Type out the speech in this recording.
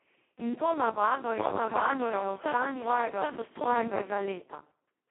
In to navado je ohranila vse do svojega stodrugega leta.